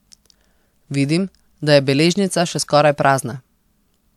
Vidim, da je beležnica še skoraj prazna.